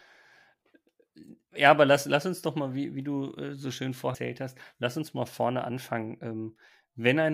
Ja, aber lass, lass uns doch mal, wie, wie du äh, so schön vorher erzählt hast, lass uns mal vorne anfangen. Ähm, wenn eine